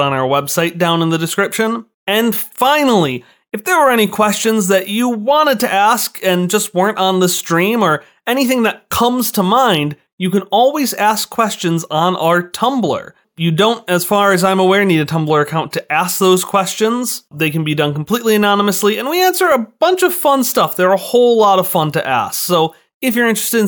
on our website down in the description. And finally, if there were any questions that you wanted to ask and just weren't on the stream or anything that comes to mind, you can always ask questions on our Tumblr. You don't, as far as I'm aware, need a Tumblr account to ask those questions. They can be done completely anonymously, and we answer a bunch of fun stuff. They're a whole lot of fun to ask. So if you're interested in